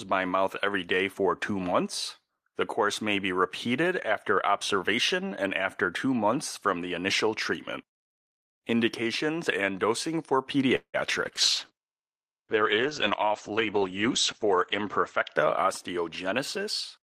by mouth every day for two months. The course may be repeated after observation and after two months from the initial treatment. Indications and dosing for pediatrics. There is an off label use for imperfecta osteogenesis.